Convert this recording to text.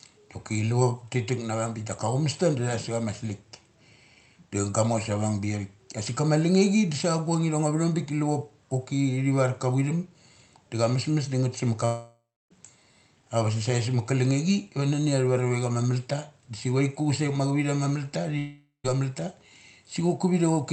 doki luchovop te tek na vung bik daka aumes ta da tha sa cha ma slik. Da gamos avung bi avik asik kama lingngechi da guang ithong ava thong bik luohop koki thi varka ma vitnum da cha mesmes da ngeth sama kama Auk va sa save samat ka lungnse chi, va nani athavarovek ama malta. Si chuaiku chusek machivitha ma maltha thi cha malta. So anok kivi cha choki